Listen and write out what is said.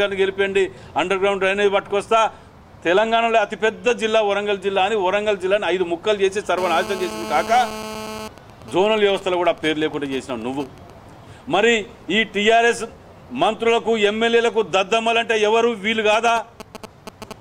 గారిని గెలిపియండి underground drainage పట్టుకొస్తా తెలంగాణలో అతిపెద్ద జిల్లా వరంగల్ జిల్లా అని వరంగల్ జిల్లాని ఐదు ముక్కలు చేసి సర్వనాశనం చేసింది కాక జోనల్ వ్యవస్థలో కూడా పేరు లేకుండా చేసినావు నువ్వు మరి ఈ టీఆర్ఎస్ మంత్రులకు ఎమ్మెల్యేలకు దద్దమ్మలంటే ఎవరు వీలు కాదా